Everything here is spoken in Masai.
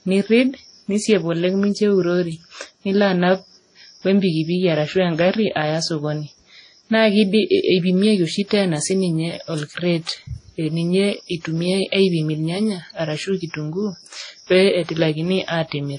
nirrid, nisiep oleng mincho eurori, nilo anap  oempikipiki arashu engarri aya  sokoni. Naake eipimieki oshi teena sininye olkret ee ninye eitumiai aipim ilnyanya arashu  kitunguu pee etilakini atimirr.